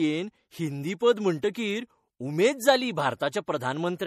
चलयेन हिंदी पद म्हणटकीर उमेद जाली भारताच्या प्रधानमंत्र्याक.